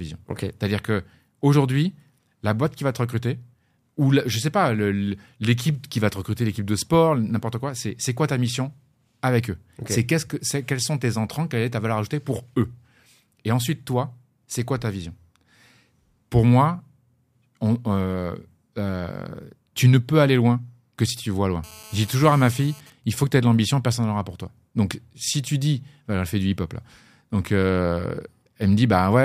vision ok c'est à dire que aujourd'hui la boîte qui va te recruter ou je je sais pas l'équipe qui va te recruter l'équipe de sport n'importe quoi c'est quoi ta mission avec eux c'est qu'est-ce que quels sont tes entrants quelle est ta valeur ajoutée pour eux et ensuite toi c'est quoi ta vision pour moi on, euh, euh, tu ne peux aller loin que si tu vois loin. J'ai toujours à ma fille, il faut que tu aies de l'ambition, personne n'en aura pour toi. Donc, si tu dis, voilà, elle fait du hip-hop là. Donc, euh, elle me dit, bah ouais,